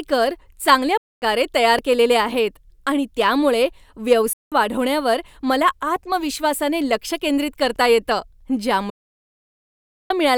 कर चांगल्या प्रकारे तयार केलेले आहेत आणि त्यामुळे व्यवसाय वाढवण्यावर मला आत्मविश्वासाने लक्ष केंद्रित करता येतं, ज्यामुळे